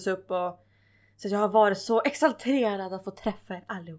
sig upp och så jag har varit så exalterad att få träffa er allihopa.